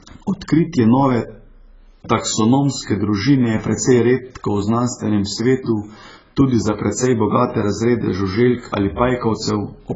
Odkritje nove taksonomske družine je precej redko v znanstvenem svetu tudi za precej bogate razrede žuželk ali pajkovcev,